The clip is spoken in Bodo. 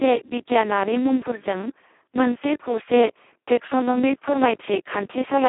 बिगियानारि मुंफोरजों मोनसे खौसे टेक्स'नमिक फोरमायथि खान्थि